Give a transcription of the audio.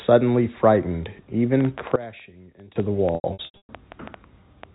suddenly frightened, even crashing into the walls.